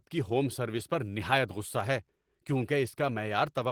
کی home service پر نہایت غصہ ہے کیونکہ اس کا معیار